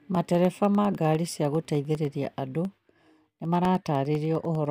Matereba ma ngaari cia gũteithĩrĩria andũ nĩ marataarĩrio ũhoro